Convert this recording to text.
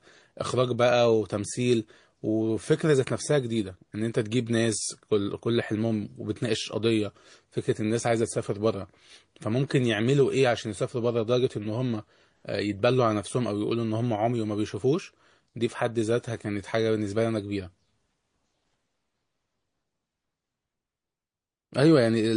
اخراج بقى وتمثيل وفكره ذات نفسها جديده ان انت تجيب ناس كل كل حلمهم وبتناقش قضيه فكره الناس عايزه تسافر بره فممكن يعملوا ايه عشان يسافروا بره لدرجة ان هم آه، يتبلوا على نفسهم او يقولوا ان هم عمي وما بيشوفوش دي في حد ذاتها كانت حاجة بالنسبة لي انا كبيرة ايوه يعني